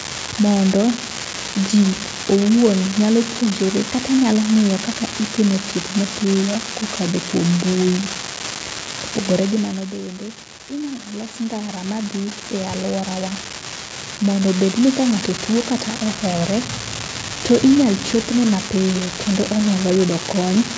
mondo ji owuon nyalo puonjore kata nyalo ng'iyo kaka itimo thieth mapiyo kokadho kuom mbui. Kopogore gi mano bende, inyalo los ndara madhi e alworawa mondo obedni ka ng'ato tuo kata ohewore to inyal chopne mapiyo kendo onyalo yudo kony